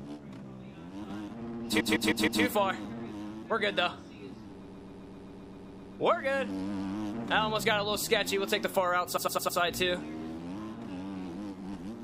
Too far. We're good, though. We're good. That almost got a little sketchy. We'll take the far outside, too.